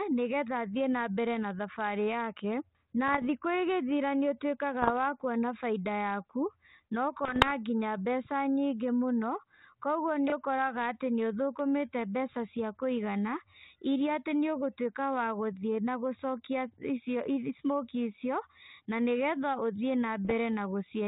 nĩgetha athiĩ na mbere na thabarĩ yake na thikũ ĩgĩthira nĩũtuĩkaga wa kuona bainda yaku na ũkona nginya mbeca nyingĩ mũno kogũo nĩũkoraga atĩ nĩũthũkũmĩte mbeca ciakuigana iria atĩ nĩũgũtuĩka wa gũthiĩ na gũcokia smokie icio na nĩgetha ũthiĩ na mbere na